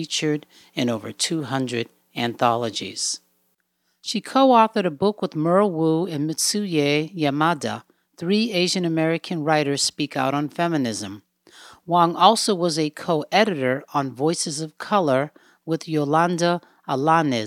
featured in over 200 anthologies. She co authored a book with Merle Woo and Mitsuye Yamada Three Asian American Writers Speak Out on Feminism. Wong also was a co editor on Voices of Color with Yolanda Alaniz,